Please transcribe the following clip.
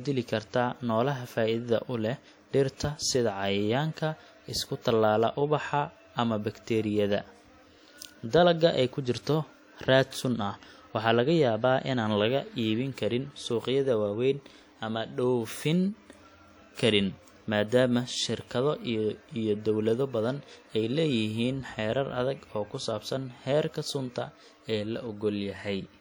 dili kartaa noolaha faa'iidada u leh dhirta sida cayayaanka isku tallaala ubaxa ama bakteeriyada wanaagga u leh ciidda. Dalagga ay ku jirto raad sun ah waxaa laga yaabaa inaan laga iibin karin suuqyada waaweyn ama dhoofin karin, maadaama shirkado iyo dowlado badan ay leeyihiin xeerar adag oo ku saabsan heerka sunta ee la oggol yahay.